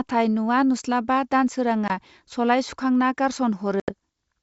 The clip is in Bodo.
नाथाय नुवा नुस्लाबा दानसोरांआ सलाइ सुखांना गारस'न हरो,